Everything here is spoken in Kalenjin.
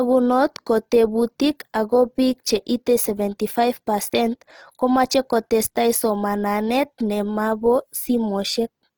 netakunot ko teputik, ako pik che ite 75% komache kotestai somananet nemapo simoshek